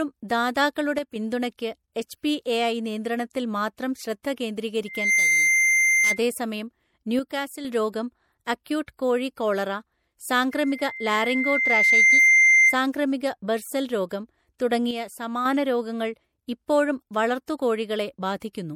ദാതാക്കളുടെ പിന്തുണക്ക് എച്ച്.പി.എ.ഐ. നിയന്ത്രണത്തിൽ മാത്രം ശ്രദ്ധ കേന്ദ്രീകരിക്കാൻ കഴിയും, അതേസമയം ന്യൂകാസിൽ രോഗം, അക്യൂട്ട് കോഴി കോളറ, സാംക്രമിക ലാറിംഗോട്രാഷൈറ്റിസ്, സാംക്രമിക ബർസൽ രോഗം തുടങ്ങിയ സമാന രോഗങ്ങൾ ഇപ്പോഴും വളർത്തു കോഴികളെ ബാധിക്കുന്നു.